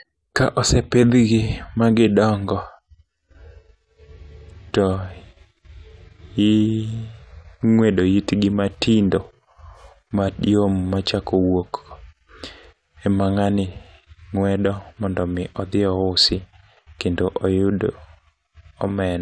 Ka osepidhgi ma gidongo, to ing'wedo itgi matindo mayom machako wuok, ema ng'ani ng'wedo mondo omi odho iusi kendo oyud omenda.